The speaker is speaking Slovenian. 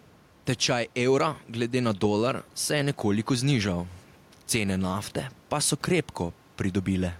Tečaj evra glede na dolar se je nekoliko znižal, cene nafte pa so krepko pridobile.